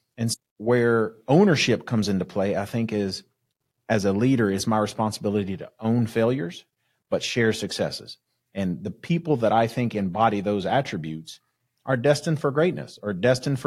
And where ownership comes into play, I think, is as a leader, it's my responsibility to own failures but share successes. And the people that I think embody those attributes are destined for greatness or destined for